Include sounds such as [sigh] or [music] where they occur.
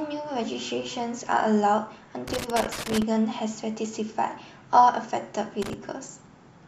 new registrations are allowed until Volkswagen has [unintelligible] all affected vehicles